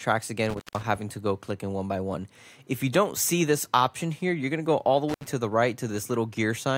tracks again having to go clicking one by one. If you don't see this option here, you're going to go all the to the right to this little gear sign.